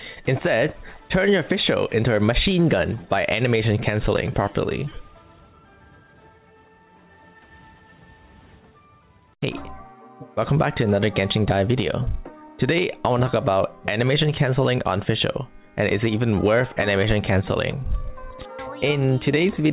Instead, turn your Fischl into a machine gun by animation cancelling properly. Hey, welcome back to another Genshin Guy video. Today, I want to talk about animation cancelling on Fischl, and is it even worth animation cancelling? In today's